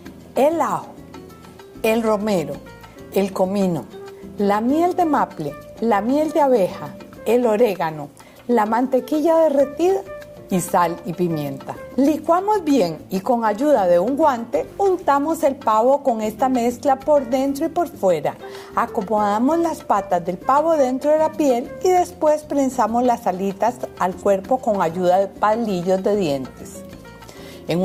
el ajo, el romero, el comino, la miel de maple, la miel de abeja, el orégano, la mantequilla derretida y sal y pimienta. Licuamos bien y con ayuda de un guante untamos el pavo con esta mezcla por dentro y por fuera. Acomodamos las patas del pavo dentro de la piel y después prensamos las alitas al cuerpo con ayuda de palillos de dientes. En